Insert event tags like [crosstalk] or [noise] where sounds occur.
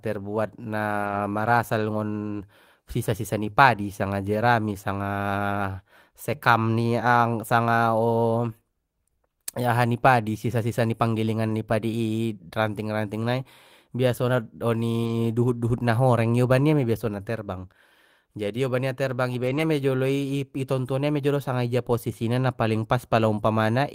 terbuat na marasal ngon sisa ni padi sanga jerami sanga sekam [unintelligible] sanga [hesitation] aha ni padi sisa sisa ni panggilingan ni padi i ranting ranting nai biasona dot oni duhut duhut na horeng ioban ia mei biasona terbang jadi ioban ia terbang i baen ia me jolo i, i tontuon ia mei jolo sanga ijia posisi na paling pas pala umpamana i